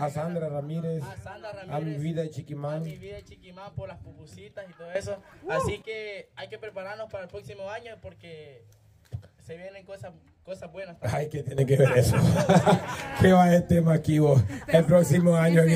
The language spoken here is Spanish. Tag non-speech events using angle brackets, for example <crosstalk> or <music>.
A Sandra Ramírez. A mi vida de Chiquimán. A mi vida de por las pupusitas y todo eso. Uh. Así que hay que prepararnos para el próximo año porque se vienen cosas cosas buenas Ay, que tiene que ver eso? <laughs> <laughs> ¿Qué va el tema aquí vos? El próximo año